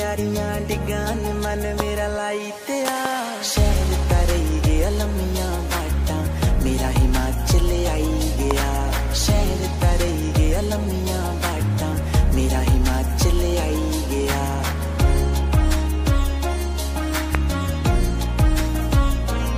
प्यारिया डिगान मन मेरा लाई त्यार